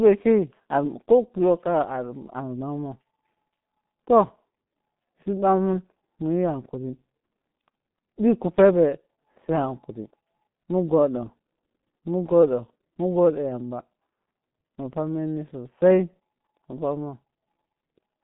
ke ko ka yo yangang ar mangom toh siɓamun ma yihakuri de ku pebe sai hakuri mu godou mu godou yamba ni pameni sosai! Mun pamou